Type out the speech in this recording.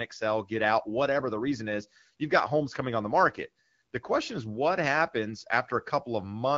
sell, get out, whatever the reason is. You've got homes coming on the market. The question is, what happens after a couple of months